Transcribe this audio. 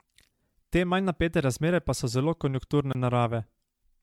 Te manj napete razmere pa so zelo konjunkturne narave.